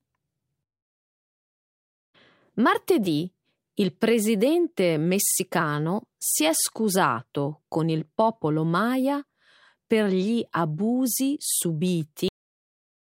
Martedì il presidente messicano si è scusato con il popolo Maya per gli abusi subiti